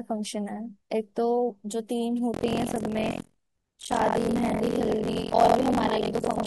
function हैं एक तो जो तीन होते हैं सब में शादी मेहंदी हल्दी और भी हमारे एक दो